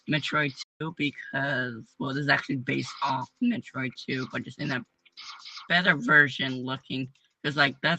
Metroid 2, because, well, this is actually based off Metroid 2, but just in a better version looking it's like, that's